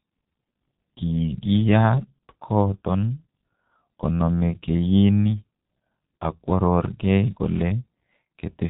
Kigiiat kooton konome keyini akwororgei kole